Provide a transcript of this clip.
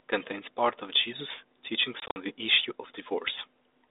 contains part of Jesus' teachings on the issue of divorce.